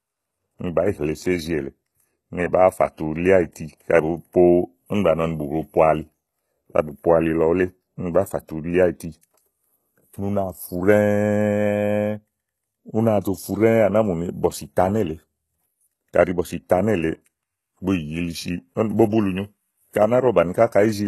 úni bàá yi hlèe so ízi èle úni bàá fà tu li áyiti. Kaɖi bù ɖòo po úni bàa nɔ ni bù ɖòo po ali kaɖi bù po ali lɔ wulé úni bàá fà tu li áyiti úni ú náa fu ɖɛ́ɛ́, ú náa zo fu ɖɛ́ɛ́ à nàáa mù ni bɔ̀sì tàa nélèe kàɖi bɔ̀sì tàa nélèe bu yi yilisi úni bo bulúnyo kaɖi á ná ɖɔ̀ bàni kaɖi ízi